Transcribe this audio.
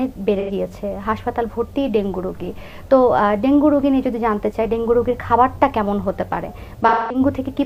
অনেক বেড়ে গিয়েছে হাসপাতাল ভর্তি ডেঙ্গু রোগী তো ডেঙ্গু রোগী নিয়ে যদি জানতে চাই ডেঙ্গু রোগীর খাবারটা কেমন হতে পারে বা ডেঙ্গু থেকে